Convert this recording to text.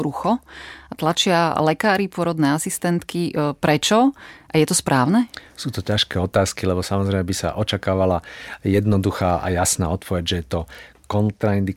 brucho. Tlačia lekári, porodné asistentky. E, prečo? A je to správne? Sú to ťažké otázky, lebo samozrejme by sa očakávala jednoduchá a jasná odpoveď, že je to kontraindikované